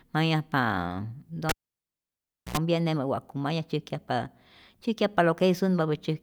mayajpa donde convieneme wa'ku mayaj, tzyäjkyajpa tzyäjkyajpa lo que jetij sunpapä tzyäjkyaj,